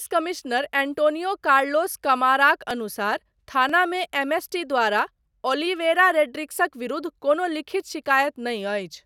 Commissioner Antonio Carlos कमाराक अनुसार थानामे एमएसटी द्वारा ओलिवेरा रोड्रिग्सक विरुद्ध कोनो लिखित शिकायत नहि अछि।